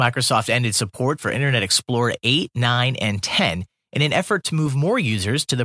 Microsoft ended support for Internet Explorer 8, 9, and 10 in an effort to move more users to the